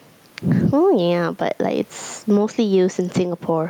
oh ya but like it's mostly used in Singapore